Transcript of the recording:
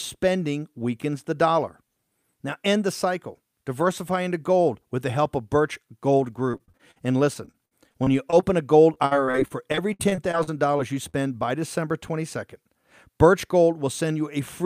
spending weakens the dollar. Now, end the cycle. Diversify into gold with the help of Birch Gold Group. And listen, when you open a gold IRA, for every $10,000 you spend by December 22nd, Birch Gold will send you a free